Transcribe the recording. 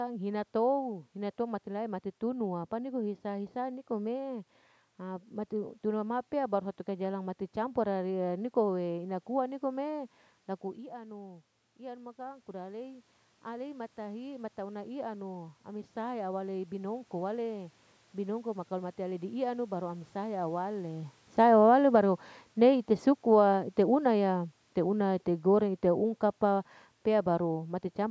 kang hina tounu wa panikom'e ha mati campur ina kua nikom'e laku ianu, ianu kang uda alei, alaeimata hi mata ianu ami sah alei benongko, binongko kalu mateledi ianu baru ami sa wale, sa awale amisa wale iteuna ya, iteuna, ite goreng, ite ungkap pa, pea baru mate campur